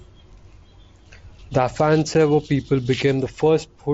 The Afanasevo people became the first